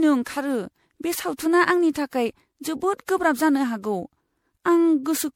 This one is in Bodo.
ओंखारो बे सावथुना आंनि थाखाय जोबोद गोब्राब जानो हागौ। आं गोसोखौ